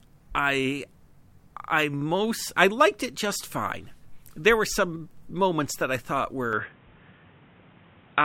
I I most I liked it just fine. There were some moments that I thought were